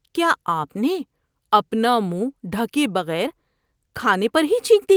کیا آپ نے اپنا منہ ڈھکے بغیر کھانے پر ہی چھینک